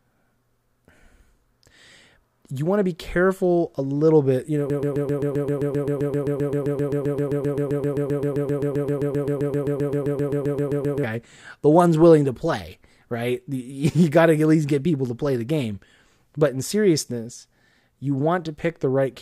you want to be careful a little bit. You know, guy, the ones willing to play, right? You got to at least get people to play the game. But in seriousness, you want to pick the right